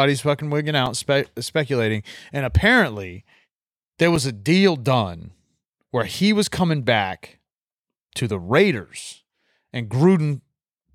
fucking wigging out, spe- speculating. And apparently, there was a deal done where he was coming back to the Raiders, and Gruden